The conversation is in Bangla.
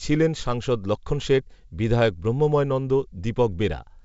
ছিলেন সাংসদ লক্ষণ শেঠ, বিধায়ক ব্রহ্মময় নন্দ, দীপক বেরা